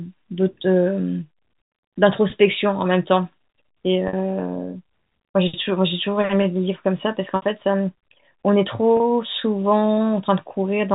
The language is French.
d'aut- euh, d'introspection en même temps. Et euh, moi j'ai toujours, moi, j'ai toujours aimé les livres comme ça parce qu'en fait ça me- on est trop souvent en train de courir dans